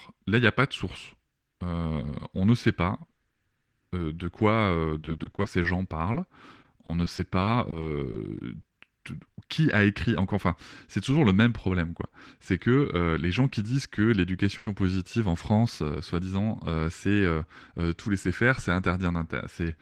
Là, il n'y a pas de source. Euh, on ne sait pas euh, de, quoi, euh, de, quoi ces gens parlent. On ne sait pas qui a écrit. enfin, c'est toujours le même problème, quoi. C'est que les gens qui disent que l'éducation positive en France, soi-disant, c'est tout laisser faire, c'est interdire, c'est